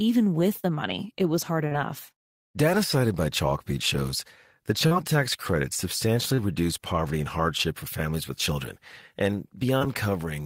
even with the money, it was hard enough. Data cited by Chalkbeat shows the child tax credit substantially reduced poverty and hardship for families with children. And beyond covering